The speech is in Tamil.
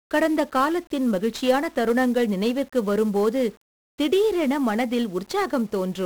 கடந்த காலத்தின் மகிழ்ச்சியான தருணங்கள் நினைவிற்கு வரும் போது, தீடீரென மனதில் உற்சாகம் தோன்றும்